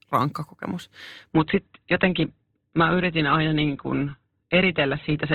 rankka kokemus. Mutta sitten jotenkin mä yritin aina niin kuin eritellä siitä sen